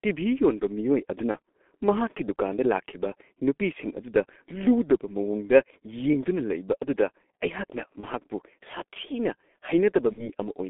TV. ꯌꯣꯟꯕ ꯃꯤꯑꯣꯏ ꯑꯗꯨꯅ ꯃꯍꯥꯛꯀꯤ ꯗꯨꯀꯥꯟꯗ ꯂꯥꯛꯈꯤꯕ ꯅꯨꯄꯤꯁꯤꯡ ꯑꯗꯨꯗ ꯂꯨꯗꯕ ꯃꯋꯣꯡꯗ ꯌꯦꯡꯗꯨꯅ ꯂꯩꯕ ꯑꯗꯨꯗ ꯑꯩꯍꯥꯛꯅ ꯃꯍꯥꯛꯄꯨ ꯁꯥꯊꯤꯅ ꯍꯩꯅꯗꯕ ꯃꯤ ꯑꯃ ꯑꯣꯏꯅ